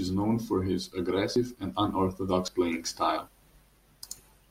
is known for his aggressive and unorthodox playing style.